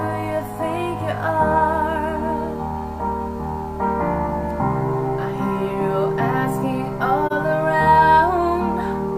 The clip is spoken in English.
you think you are?